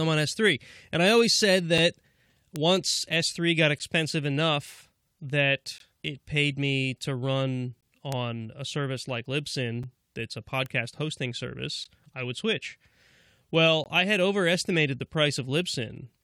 them on S3. And I always said that once S3 got expensive enough that it paid me to run on a service like Libsyn, that's a podcast hosting service, I would switch. Well, I had overestimated the price of Libsyn,